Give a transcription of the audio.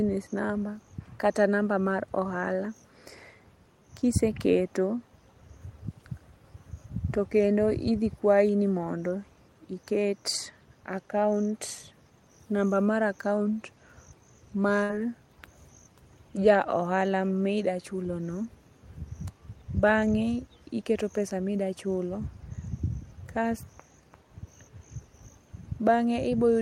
business number kata namba mar ohala. Kiseketo, to kendo idhi kwayi ni mondo iket account, namba mar account mar ja ohala midachulono. Bang'e, iketo pesa midachulono .Bang'e iboyudo